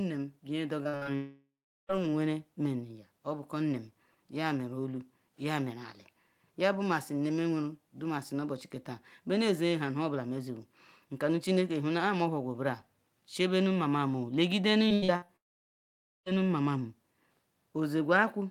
nne biaru dogamanuye rumu nwene menumya obu ko nne, ya meeu olu, ya meru ali, ya bu masi nne me nweru du masi nu obochi ke tah. Mme neze ha nu hobula meh jegwu, Nka nu chineke ihu na ah meh whugwu nbara chebenu mamam moo, le gide num ya num mamam. Oze gu akwu